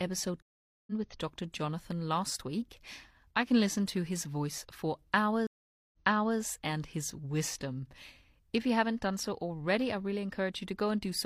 episode with Dr. Jonathan last week? I can listen to his voice for hours and his wisdom. If you haven't done so already, I really encourage you to go and do so